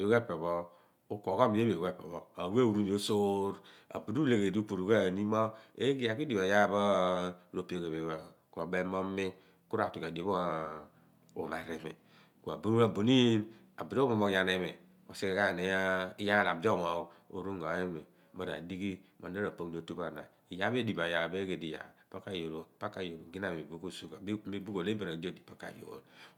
pho epe pho ukuughom ni iboom ku a budi ulegheri upurughaan ni mo eeghe kuidighibo iyaar pho ropeegh bo epheegh pho eepho ku mi abem mo mi kuraatughian ghan dio pho umaar bo imi kua buniin abulo upjo moghian imi usighe ghaani iyaar lo a bidi ommogh oru ungo imi ubnei imi mo radighi mo na r'apoogh ni otu pho ana iyaar pho edighi bo iyaar pho pa kaayoor oghinaam bin ku sughe mi bin kuolebirioony di odi pa ka yoor